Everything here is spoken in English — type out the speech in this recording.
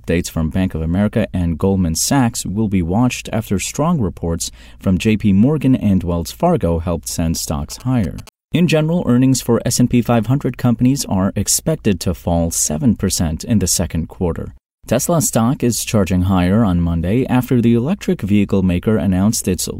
updates from Bank of America and Goldman Sachs will be watched after strong reports from JP Morgan and Wells Fargo helped send stocks higher. In general, earnings for S&P 500 companies are expected to fall 7% in the second quarter. Tesla stock is charging higher on Monday after the electric vehicle maker announced its